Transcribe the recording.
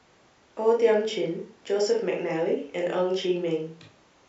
O Thiam Chin Joseph Mcnally and Ng Chee Meng